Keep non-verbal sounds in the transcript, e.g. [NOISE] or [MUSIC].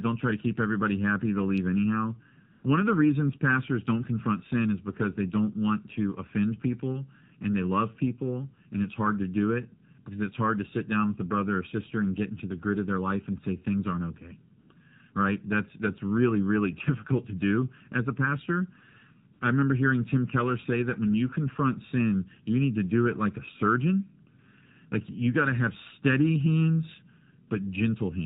don't try to keep everybody happy, they'll leave anyhow. One of the reasons pastors don't confront sin is because they don't want to offend people and they love people and it's hard to do it because it's hard to sit down with a brother or sister and get into the grit of their life and say things aren't okay. Right? That's that's really really [LAUGHS] difficult to do as a pastor. I remember hearing Tim Keller say that when you confront sin, you need to do it like a surgeon. Like you got to have steady hands but gentle